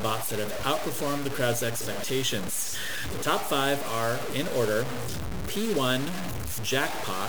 bots that have outperformed the crowd's expectations. The top five are, in order, P1, Jackpot,